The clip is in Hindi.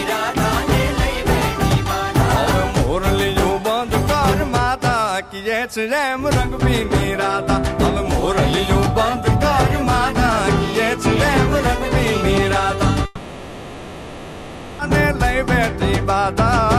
रैम रंग भी राधा अब मोर लियो बंद कर माधा किए रैम रंग भी राधा ने ले बैठी बाधा